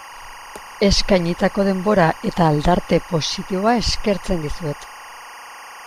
Eskainitako denbora eta aldarte positiboa eskertzen dizuet.